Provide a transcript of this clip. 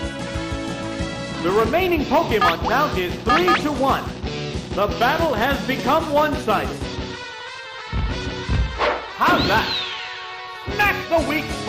The remaining Pokemon count is 3 to 1. The battle has become one-sided. How's that? Smack the weak